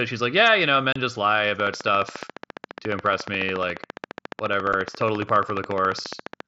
That she's like, yeah, you know, men just lie about stuff to impress me. Like, whatever. It's totally par for the course.